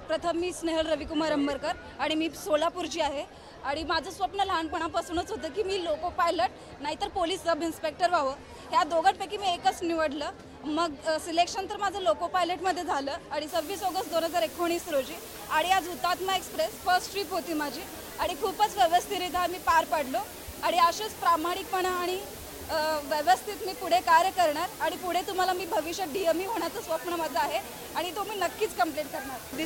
प्रथम मी स्नेहल रविकुमार अंबरकर आणि मी सोलापूरची आहे आणि माझं स्वप्न लहानपणापासूनच होतं की मी लोको पायलट नाहीतर पोलीस सब इन्स्पेक्टर व्हावं ह्या दोघांपैकी मी एकच निवडलं मग सिलेक्शन तर माझं लोको पायलटमध्ये झालं आणि सव्वीस ऑगस्ट दोन हजार एकोणीस रोजी आणि आज हुतात्मा एक्सप्रेस फर्स्ट ट्रिप होती माझी आणि खूपच व्यवस्थितरित्या मी पार पाडलो आणि असेच प्रामाणिकपणा आणि व्यवस्थित मी पुढे कार्य करणार आणि पुढे तुम्हाला मी भविष्यात डी एम e होण्याचं स्वप्न माझं आहे आणि तो मी नक्कीच कंप्लीट करणार दिस